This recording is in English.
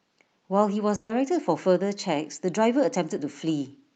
while he was directed for further checks the driver attempted to flee